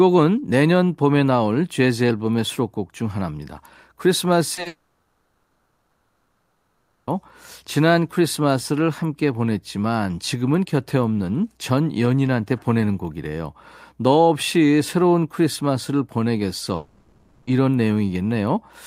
곡은 내년 봄에 나올 재즈 앨범의 수록곡 중 하나입니다. 크리스마스에 지난 크리스마스를 함께 보냈지만 지금은 곁에 없는 전 연인한테 보내는 곡이래요. 너 없이 새로운 크리스마스를 보내겠어. 이런 내용이겠네요.